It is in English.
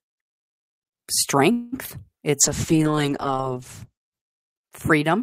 strength, it's a feeling of freedom,